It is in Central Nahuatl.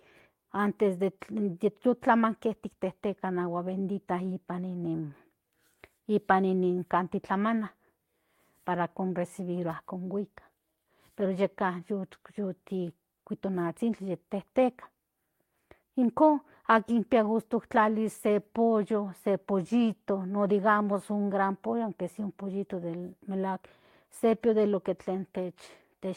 antes de tutlamanke tikteka in agua bendita ipan in kintlatlamana para conrecibirua konhuika pero yeka yu yikuito in azhintli ti teteka ijkon akin pia gusto kintlalis se pollo se pollito o digamos se gran pollo in pollito de melahuak se pio den